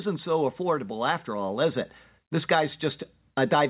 isn't so affordable after all, is it? This guy's just a diving